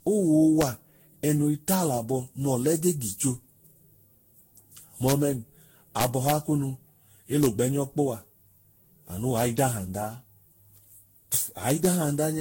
o woo wa ẹnoi taalọ abọ n'ọlẹ ge gicho. Mọọ mẹẹ'n abọha kunu el'ogbẹnyọ kpo wa anu w'aidahandaa, aidahanda